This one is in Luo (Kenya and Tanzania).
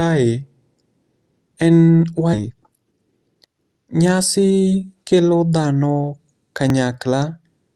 kae en wach Nyasi kelo dhano kanyakla